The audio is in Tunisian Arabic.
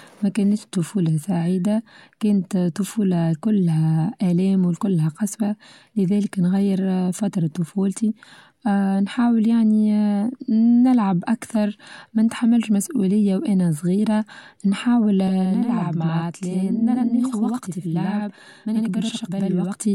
مكانتش طفولة سعيدة كانت طفولة كلها آلام وكلها قسوة، لذلك نغير فترة طفولتي آآ نحاول يعني آآ نلعب أكثر، ما نتحملش مسؤولية وانا صغيرة، نحاول آآ نلعب مع تلان ن-ناخد وقتي في اللعب ما نكبرش قبل وقتي